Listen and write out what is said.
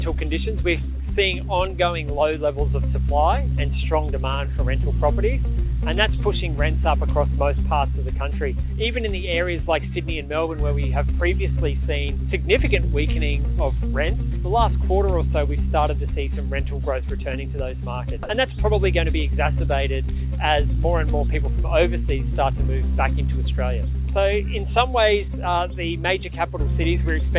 conditions. We're seeing ongoing low levels of supply and strong demand for rental properties, and that's pushing rents up across most parts of the country. Even in the areas like Sydney and Melbourne where we have previously seen significant weakening of rents, the last quarter or so we've started to see some rental growth returning to those markets. And that's probably going to be exacerbated as more and more people from overseas start to move back into Australia. So in some ways, uh, the major capital cities we're